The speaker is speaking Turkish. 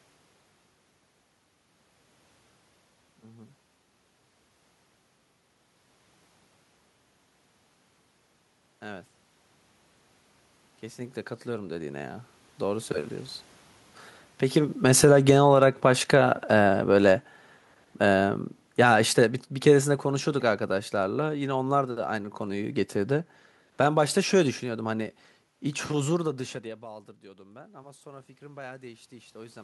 Hı hı. Evet. Kesinlikle katılıyorum dediğine ya. Doğru söylüyorsun. Peki mesela genel olarak başka e, böyle Ee, ya işte bir, bir keresinde konuşuyorduk arkadaşlarla. Yine onlar da aynı konuyu getirdi. Ben başta şöyle düşünüyordum hani iç huzur da dışarıya bağlıdır diyordum ben. Ama sonra fikrim bayağı değişti işte. O yüzden